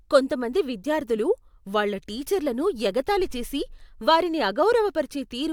కొంతమంది విద్యార్థులు వాళ్ళ టీచర్లను ఎగతాళి చేసి వారిని అగౌరవపరిచే తీరు